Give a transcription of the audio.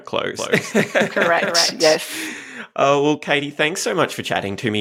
close. Correct. Yes. Oh, well, Katie, thanks so much for chatting to me